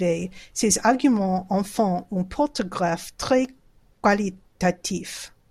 élevée, ces arguments en font un porte-greffe très qualitatif.